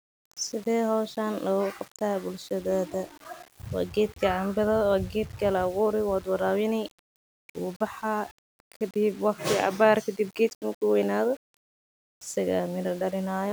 Sidee howshan loogu qabtaa bulshadada waa geedka la abuuri wuu baxaa